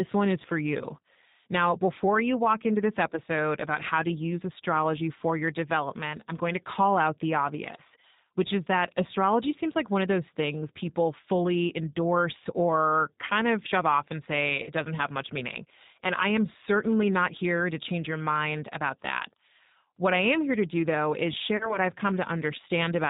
one is for you. Now, before you walk into this episode about how to use astrology for your development, I'm going to call out the obvious, which is that astrology seems like one of those things people fully endorse or kind of shove off and say it doesn't have much meaning. And I am certainly not here to change your mind about that. What I am here to do, though, is share I've come to understand about